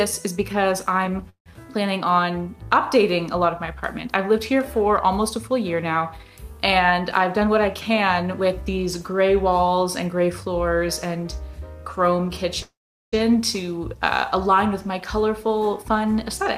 this is because I'm planning on updating a lot of my apartment. I've lived here for almost a full year now and I've done what I can with these gray walls and gray floors and chrome kitchen to uh, align with my colorful, fun aesthetic.